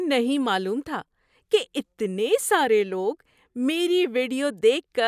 نہیں معلوم تھا کہ اتنے سارے لوگ میری ویڈیو دیکھ کر